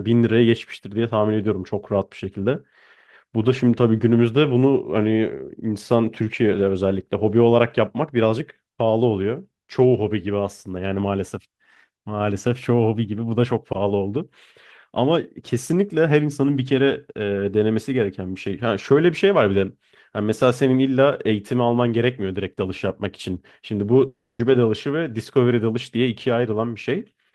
1000 liraya geçmiştir diye tahmin ediyorum çok rahat bir şekilde. Bu da şimdi tabii günümüzde bunu hani insan Türkiye'de özellikle hobi olarak yapmak birazcık pahalı oluyor. Çoğu hobi gibi aslında yani maalesef. Maalesef çoğu hobi gibi bu da çok pahalı oldu. Ama kesinlikle her insanın bir kere e, denemesi gereken bir şey. Ha, şöyle bir şey var bir de. Ha, mesela senin illa eğitimi alman gerekmiyor direkt dalış yapmak için. Şimdi bu tecrübe dalışı ve discovery dalış diye ikiye ayrılan bir şey.